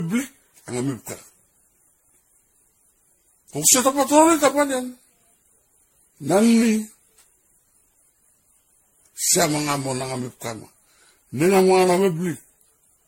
blik anga mepka. Ko kusier ta patoro di tamba den nan ni siam mo manga mepka ma ma nenga mo anga me blik